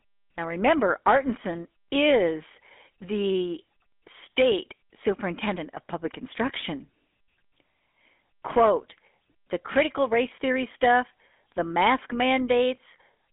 Now, remember, Arntzen is the state superintendent of public instruction. Quote, the critical race theory stuff, the mask mandates,